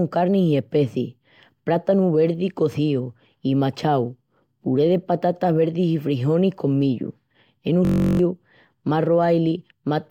carni i especis, prátanu verdi cozíu i machau, puré de patatas verdis i frijonis con millu. Enos sitius más roalis matan